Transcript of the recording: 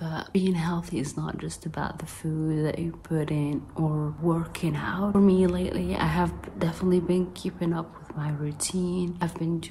but being healthy is not just about the food that you put in or working out for me lately i have definitely been keeping up my routine. I've been